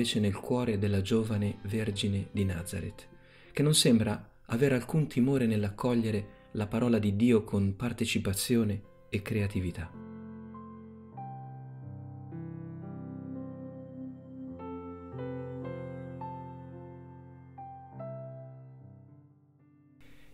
nel cuore della giovane vergine di Nazareth, che non sembra avere alcun timore nell'accogliere la parola di Dio con partecipazione e creatività.